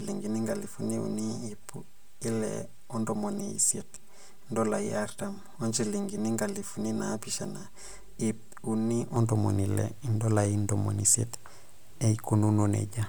njilingini nkalifuni unii, iip ile o ntomoni isiet(indolai artam) oo njilingini nkalifuni naapishana, iip unii ontomoni ile( indolai indomon isiet) eikununo nejia.